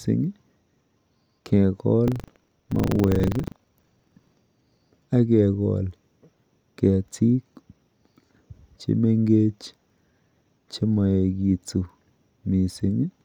mising kegol mauwek agekol ketik chemengechen chemaigetun mising